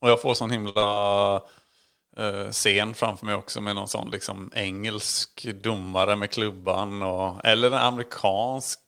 och jag får sån himla eh, scen framför mig också med någon sån liksom, engelsk domare med klubban. Och, eller en amerikansk